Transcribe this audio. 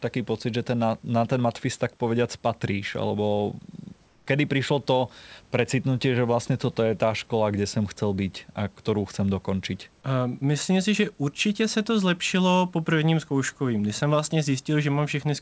taký pocit, že ten na, na ten matfis tak povedat patríš, alebo kedy prišlo to precitnutie, že vlastně toto je tá škola, kde jsem chcel byť a ktorú chcem dokončiť? Myslím si, že určitě se to zlepšilo po prvním zkouškovým, Když jsem vlastně zjistil, že mám všechny